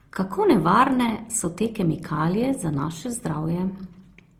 Kako nevarne so te kemikalije za naše zdravje?